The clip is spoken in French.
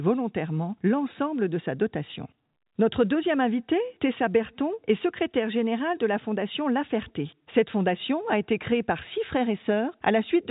volontairement l'ensemble de sa dotation. Notre deuxième invitée, Tessa Berton, est secrétaire générale de la fondation La Ferté. Cette fondation a été créée par six frères et sœurs à la suite de